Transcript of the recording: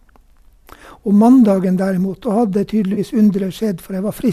Om mandagen, derimot, da hadde tydeligvis underet skjedd, for jeg var